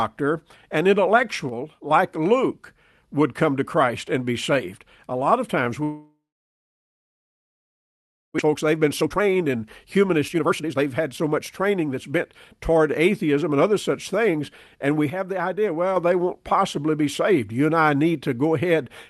doctor, an intellectual like Luke, would come to Christ and be saved. A lot of times we folks, they've been so trained in humanist universities, they've had so much training that's bent toward atheism and other such things, and we have the idea, well, they won't possibly be saved. You and I need to go ahead